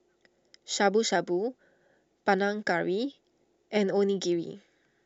Shabu Shabu Panang Curry and Onigiri